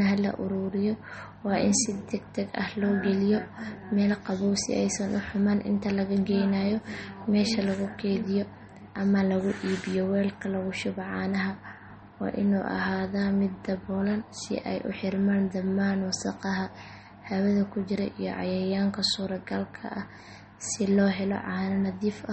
la ururiyo waa in si degdeg ah loo geliyo meel qabow si aysan u xumaan inta laga geynaayo meesha lagu kaydiyo ama lagu iibiyo weelka lagu shubo caanaha waa inuu ahaadaa mid daboolan si ay u xirmaan dhammaan wasakhaha hawada ku jira iyo cayayaanka suuragalka ah si loo helo caano nadiif